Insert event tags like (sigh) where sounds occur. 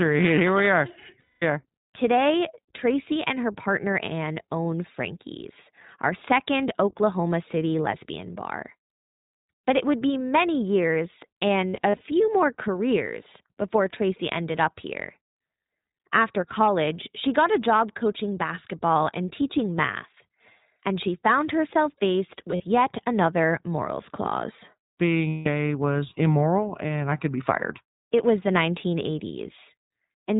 (laughs) here we are. are. Today, Tracy and her partner Ann own Frankie's, our second Oklahoma City lesbian bar. But it would be many years and a few more careers before Tracy ended up here. After college, she got a job coaching basketball and teaching math and she found herself faced with yet another morals clause. Being gay was immoral and I could be fired. It was the 1980s. And